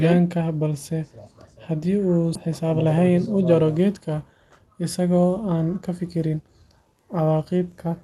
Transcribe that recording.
deeganka, asago aan kafikirin waxaa